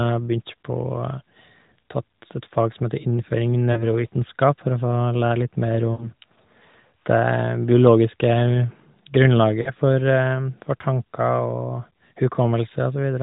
jeg begynte på tatt et fag som heter innføring i nevrovitenskap, for å få lære litt mer det biologiske grunnlaget for for tanker og hukommelse og så videre.